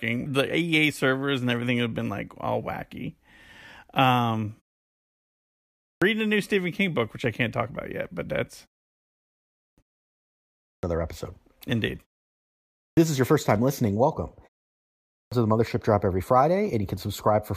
the EA servers and everything have been like all wacky. Um, reading a new Stephen King book, which I can't talk about yet, but that's another episode. Indeed. this is your first time listening, welcome. of the Mothership drop every Friday, and you can subscribe for